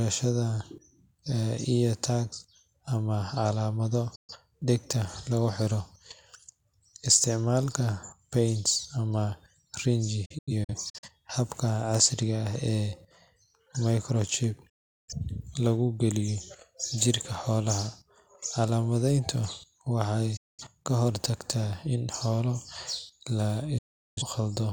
xirashada ear tags ama calaamado dhegta lagu xiro, isticmaalka paint ama rinji, iyo habka casriga ah ee microchip lagu geliyo jirka xoolaha. Calaamadayntu waxay ka hortagtaa in xoolo la khaldo